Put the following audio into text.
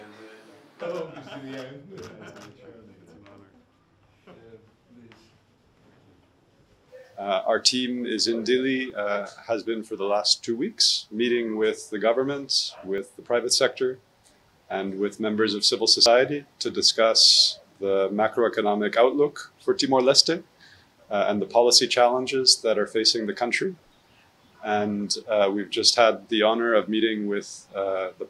It's an honor. Uh, our team is in Dili, uh, has been for the last two weeks, meeting with the government, with the private sector, and with members of civil society to discuss the macroeconomic outlook for Timor Leste uh, and the policy challenges that are facing the country. And uh, we've just had the honor of meeting with uh, the